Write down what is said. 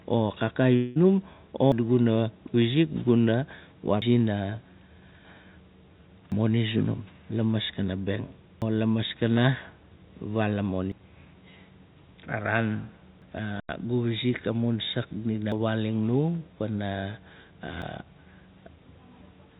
o kakaai zunum. o guna wizik wapizin a moni zunum lamaskana benk o lamaskana vaal a moni. A raan gu wizik. amun sak dina fawaaling nu